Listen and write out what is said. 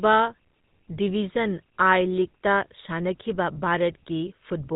ꯁꯨꯕ division I ꯂꯤꯒꯇ ꯁꯥꯟꯅꯈꯤꯕ ꯚꯥꯔꯠꯀꯤ ꯐꯨꯠꯕꯣꯜ